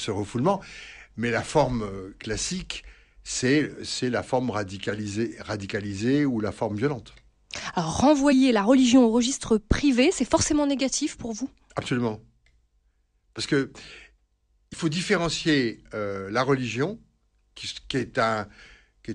ce refoulement. Mais la forme classique, c'est la forme radicalisée, radicalisée ou la forme violente renvoyer la religion au registre privé, c'est forcément négatif pour vous Absolument. Parce que faut différencier euh, la religion, qui, est un, qui